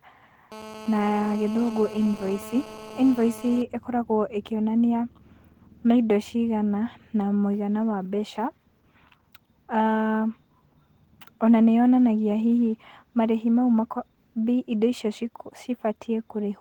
na gĩthũngũ invoice. Invoice ĩkoragwo ĩkĩonania nĩ indo cigana, na mũigana wa mbeca. Ona nĩ yonanagia hihi marĩhi mau, indo icio ibatiĩ kũrĩhwo